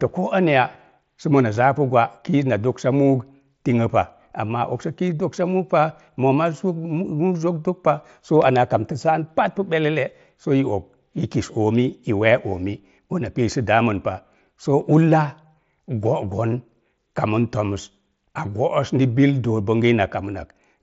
koo aneya, sə mona zaapu gwá, kiiz na doksa muug, tin əpa. amaa okso kiiz doksa muug pa, mooma, muug zok dog zok pa, soo ana á kamtə sa'an pat pu ɓelele, soo i og i kis oomi, i wee oomi, ona pii sə pa. Soo ulla go'gon kamən toms a go'os ni bil doo bonge ina kamnak.